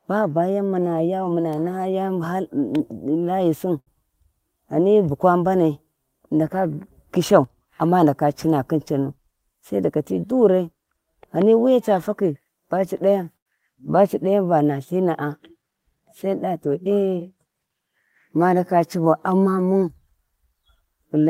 baghi bayan mun yawau muna naha layisin ghawi hi bukwa mbanai ghi ndaka gyishau amma ghi ndaka cina khin canu sai daga ti durai ghan waya ca fakhi baci dayan Va nalhinaa sai mun dava to ee to amma mum ghi